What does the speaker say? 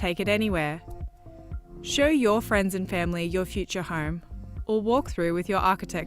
take it anywhere. Show your friends and family your future home, or walk through with your architect